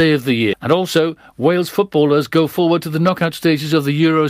day of the year. And also, Wales footballers go forward to the knockout stages of the Euros